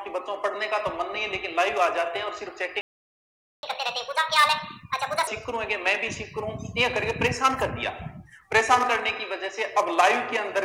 कि बच्चों पढ़ने का तो लेकिन लाइव आ जाते हैं और सिर्फ चैटिंग करते रहते हैं पूजा क्या हाल है अच्छा पूजा सीख करूँ मैं भी सीख करूँ ये करके परेशान कर दिया परेशान करने की वजह से अब लाइव के अंदर